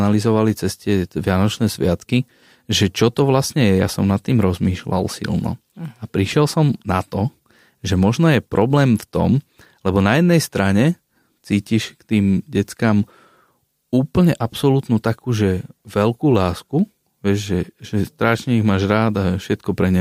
analyzovali cez tie Vianočné sviatky, že čo to vlastne je. Ja som nad tým rozmýšľal silno. A prišiel som na to, že možno je problém v tom, lebo na jednej strane cítiš k tým deckám úplne absolútnu takú, že veľkú lásku, Vieš, že, že strašne ich máš rád a všetko pre ne